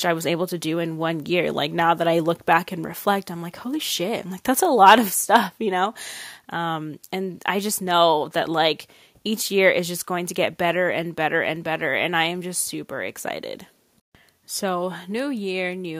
I was able to do in one year. Like now that I look back and reflect, I'm like, holy shit. I'm like that's a lot of stuff, you know? Um and I just know that like each year is just going to get better and better and better and I am just super excited. So, new year, new